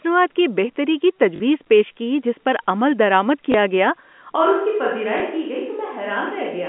مصنوعات کی بہتری کی تجویز پیش کی جس پر عمل درآمد کیا گیا اور اس کی پذیرائی کی گئی تو میں حیران رہ گیا۔